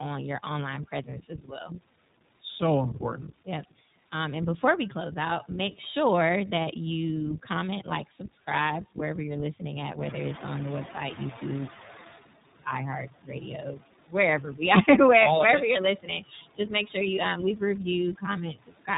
on your online presence as well. So important. Yep. Um, and before we close out, make sure that you comment, like, subscribe wherever you're listening at, whether it's on the website, YouTube, iHeartRadio, wherever we are, where, wherever you're listening, just make sure you um, leave a review, comment, subscribe,